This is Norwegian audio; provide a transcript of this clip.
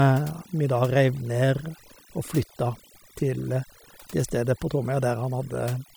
vi da reiv ned og flytta til det stedet på Tromøya der han hadde